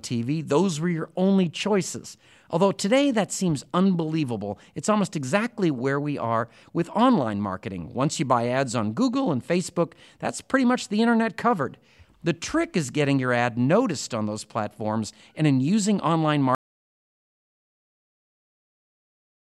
TV, those were your only choices. Although today that seems unbelievable, it's almost exactly where we are with online marketing. Once you buy ads on Google and Facebook, that's pretty much the internet covered. The trick is getting your ad noticed on those platforms and in using online marketing